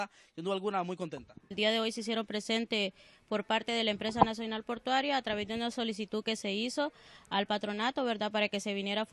sin duda alguna, muy contenta. El día de hoy se hicieron presente por parte de la empresa nacional portuaria a través de una solicitud que se hizo al patrón ¿verdad?, para que se viniera a